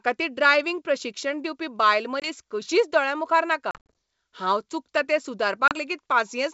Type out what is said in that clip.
ती ड्रायव्हिंग प्रशिक्षण दिवपी बायलमनीस कशीच दोळ्यांमुखार नाका, हांव चुकतां तें सुदारपाक लेगीत पासिंयेंस